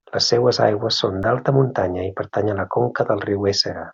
Les seues aigües són d'alta muntanya i pertany a la conca del riu Éssera.